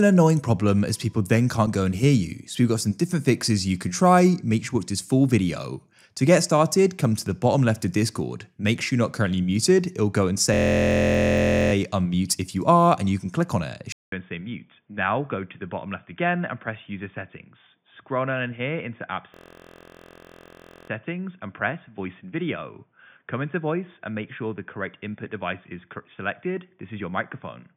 an annoying problem as people then can't go and hear you, so we've got some different fixes you can try, make sure you watch this full video. To get started, come to the bottom left of Discord. Make sure you're not currently muted. It'll go and say unmute if you are, and you can click on it. It should go and say mute. Now go to the bottom left again and press user settings. Scroll down in here into app settings and press voice and video. Come into voice and make sure the correct input device is selected. This is your microphone. So go and select it. And then what you can do is